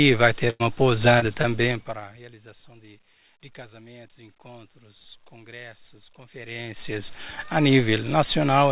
vai ter uma pousada também para a realização de, de casamentos, encontros, congressos, conferências a nível nacional